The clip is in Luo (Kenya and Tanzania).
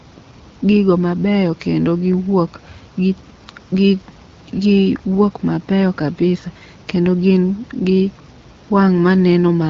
gigo mabeyo kendo giwuok gi giwuok mabeyo kabisa kendo gin gi wang‘ maneno